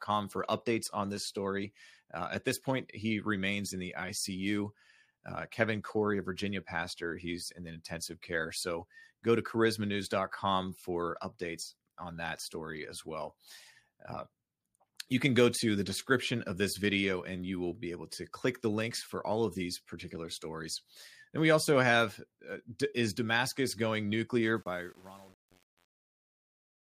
for updates on this story. Uh, at this point, he remains in the ICU. Uh, Kevin Corey, a Virginia pastor, he's in intensive care. So go to charismanews.com for updates on that story as well. Uh, you can go to the description of this video and you will be able to click the links for all of these particular stories. And we also have uh, D- Is Damascus Going Nuclear by Ronald D. Mallet. And